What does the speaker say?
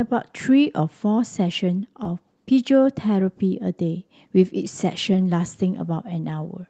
about three or four session of physiotherapy a day with each session lasting about an hour